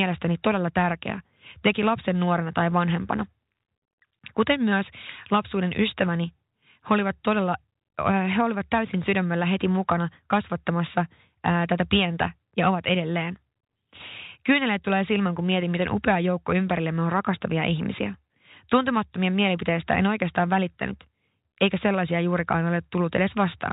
mielestäni todella tärkeä, teki lapsen nuorena tai vanhempana. Kuten myös lapsuuden ystäväni, he olivat todella he olivat täysin sydämellä heti mukana kasvattamassa ää, tätä pientä ja ovat edelleen. Kyyneleet tulee silmään, kun mietin, miten upea joukko ympärillemme on rakastavia ihmisiä. Tuntemattomien mielipiteistä en oikeastaan välittänyt, eikä sellaisia juurikaan ole tullut edes vastaan.